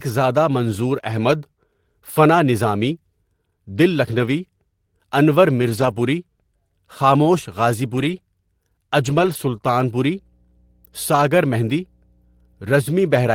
زادہ منظور احمد، فنا نظامی، دل لکھنوی، انورمرزاپوری، خاموش غازی پوری، اجمل سلطان پوری، ساگر مہندی ،رزمی بہرائچی